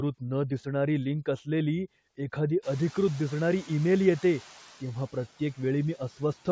न दिसणारी लिंक असलेली एखादी अधिकृत दिसणारी ईमेल येते तेव्हा प्रत्येक वेळी मी अस्वस्थ